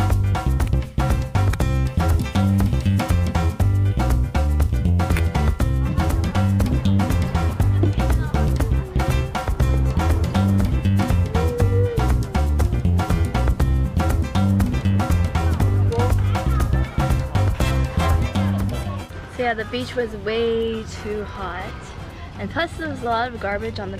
So yeah, the beach was way too hot. And plus there was a lot of garbage on the